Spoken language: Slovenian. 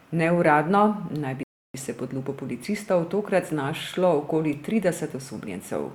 Neuradno naj bi se pod lupo policistov tokrat znašlo okoli trideset osumljencev.